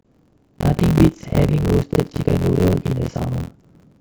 nothing beats having Roasted Chicken Noodle in the summer